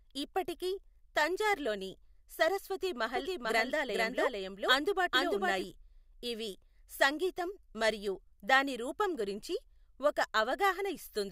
ఇప్పటికీ తంజార్ లోని సరస్వతి మహల్ గ్రంధాలయంలో అందుబాటులో ఉన్నాయి, ఇవి సంగీతం మరియు దాని రూపం గురించి ఒక అవగాహన ఇస్తుంది.